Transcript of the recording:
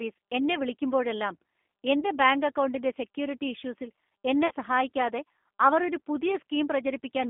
service എന്നെ വിളിക്കുമ്പോഴെല്ലാം, എന്‍റെ ബാങ്ക് അക്കൗണ്ടിന്‍റെ സെക്യൂരിറ്റി ഇഷ്യൂസിൽ എന്നെ സഹായിക്കാതെ അവർ ഒരു പുതിയ സ്‌കീം പ്രചരിപ്പിക്കാൻ